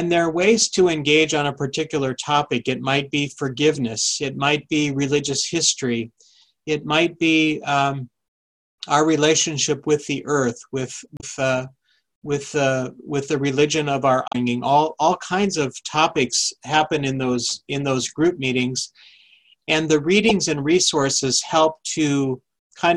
and there are ways to engage on a particular topic. It might be forgiveness, it might be religious history, it might be um, our relationship with the earth, with, with, uh, with, uh, with the religion of our upbringing. All, all kinds of topics happen in those, in those group meetings. And the readings and resources help to kind